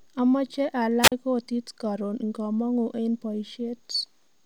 Amache alach kotit karon ngamangu eng boishet